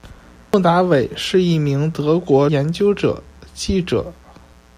达伟是一名德国研究者、记者。